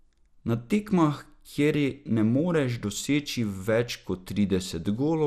Na tekmah, kjer ne moreš doseči več kot trideset golov,